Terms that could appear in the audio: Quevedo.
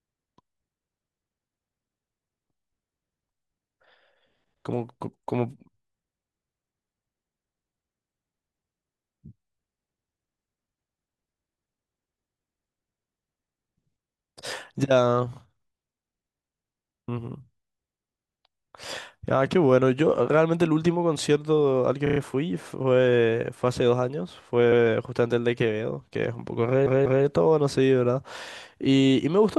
Como, co- como, ya. ujú. Ah, qué bueno. Yo realmente el último concierto al que fui fue, fue hace dos años, fue justamente el de Quevedo, que es un poco reggaetón, no sé, ¿verdad? Y, y me gustó